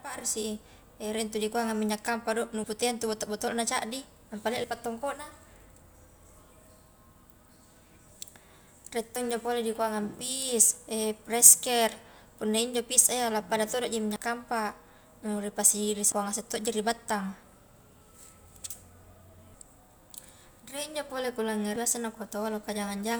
parisi i rie ntu nikua minyak kampa do nu putea ntu boto-botolona caddi, ampa lelleng pattongkona, rie to injo pole rikuangang pis, presker, punna injo piss a iya la pada todoji minyak kampa nu ripasisapuang ngase toji ri battang, rie injo pole kulangere biasa nakua taua loka jangang-jagang